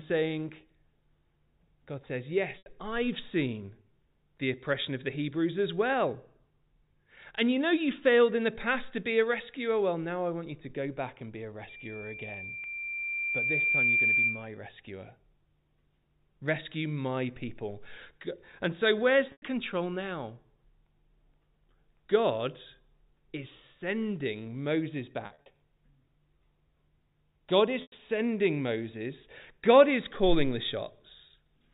saying, God says, Yes, I've seen the oppression of the Hebrews as well. And you know you failed in the past to be a rescuer. Well, now I want you to go back and be a rescuer again. But this time you're going to be my rescuer. Rescue my people. And so, where's the control now? God is sending Moses back. God is sending Moses. God is calling the shots.